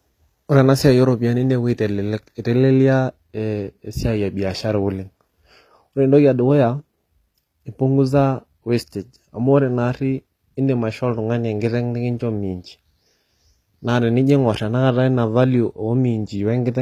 ore ena sii ooropiyiani neewuo aitelelek iteleliaa, ee esiia ebiahsra oleng. ore entoki edukuya i punguza wastage amu ore naari idim aisho oltungani enkiteng niincho miinchi. naa tenijo aing'or tenakata ina value oo minchi we nkiteng'